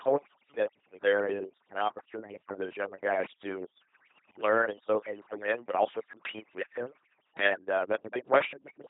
hope that there is an opportunity for those younger guys to learn and soak in from him, but also compete with him. And uh, that's a big question because